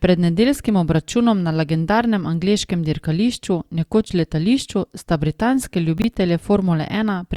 pred nedeljskim obračunom na legendarnem angleškem dirkališču, nekoč letališču, sta britanske ljubitelje formule ena